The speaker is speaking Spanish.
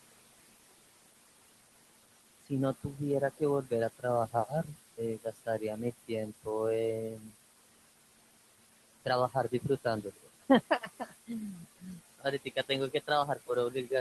Si no tuviera que volver a trabajar, eh, gastaría mi tiempo Trabajar disfrutándolo. Ahorita tengo que trabajar por obligación.